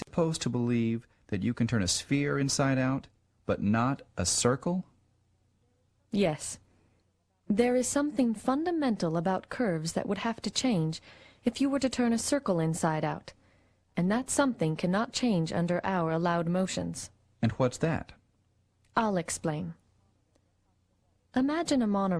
supposed to believe that you can turn a sphere inside out, but not a circle? Yes. There is something fundamental about curves that would have to change if you were to turn a circle inside out and that something cannot change under our allowed motions. And what's that? I'll explain. Imagine a monorail